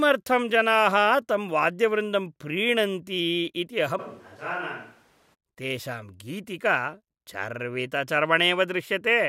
किमर्थं जनाः तं वाद्यवृन्दं प्रीणन्ति इति अहं न जानामि। तेषां गीतिका चर्वितचर्वणेव दृश्यते।